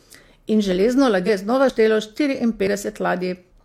In Železno ladjevje je znova štelo štiriinpetdeset ladij.